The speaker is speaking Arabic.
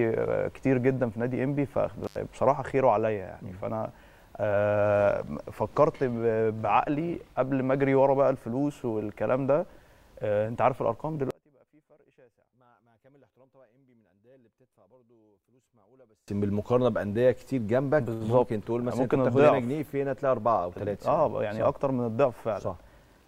كتير جدا في نادي انبي فبصراحه خيره عليا يعني فانا آه، فكرت بعقلي قبل ما اجري ورا بقى الفلوس والكلام ده آه، انت عارف الارقام دلوقتي بقى في فرق شاسع مع مع كامل الاحترام طبعا انبي من الانديه اللي بتدفع برضو فلوس معقوله بس بالمقارنه بانديه كتير جنبك بالظبط ممكن تقول مثلا ممكن تاخد هنا جنيه في هنا تلاقي اربعه او ثلاثه اه يعني صح. اكتر من الضعف فعلا صح